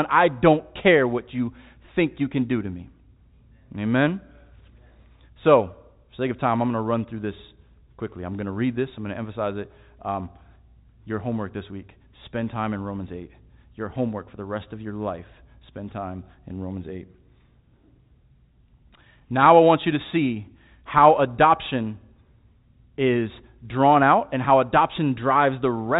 I don't care what you think you can do to me. Amen? So, for sake of time, I'm going to run through this quickly. I'm going to read this, I'm going to emphasize it. Um, your homework this week spend time in Romans 8. Your homework for the rest of your life, spend time in Romans 8. Now I want you to see how adoption is drawn out and how adoption drives the rest